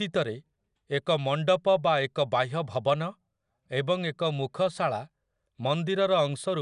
ଅତୀତରେ, ଏକ ମଣ୍ଡପ ବା ଏକ ବାହ୍ୟ ଭବନ ଏବଂ ଏକ ମୁଖଶାଳା ମନ୍ଦିରର ଅଂଶ